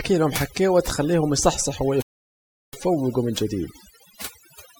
هحكيلهم حكيوة تخليهم يصحصحوا ويفوجوا من جديد